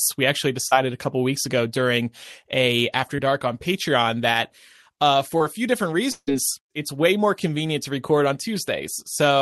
We actually decided a couple weeks ago during a After Dark on Patreon that uh, for a few different reasons, it's way more convenient to record on Tuesdays. So